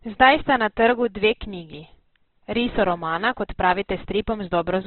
Zdaj sta na trgu dve knjigi, risoromana, kot pravite stripom z dobro